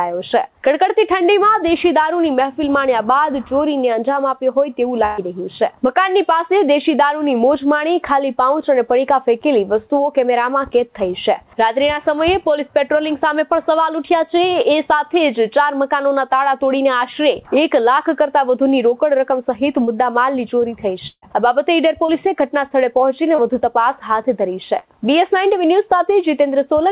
ફેલાયો છે કડકડતી ઠંડીમાં દેશી દારૂની મહેફિલ માણ્યા બાદ ચોરીને અંજામ આપ્યો હોય તેવું લાગી રહ્યું છે મકાનની પાસે દેશી દારૂની ઉત્સવની મોજ માણી ખાલી પાઉચ અને પડીકા ફેંકેલી વસ્તુઓ કેમેરામાં કેદ થઈ છે રાત્રિના સમયે પોલીસ પેટ્રોલિંગ સામે પણ સવાલ ઉઠ્યા છે એ સાથે જ ચાર મકાનોના તાળા તોડીને આશરે એક લાખ કરતા વધુની રોકડ રકમ સહિત મુદ્દા માલની ચોરી થઈ છે આ બાબતે ઈડર પોલીસે ઘટના સ્થળે પહોંચીને વધુ તપાસ હાથ ધરી છે બીએસ નાઇન ન્યૂઝ સાથે જીતેન્દ્ર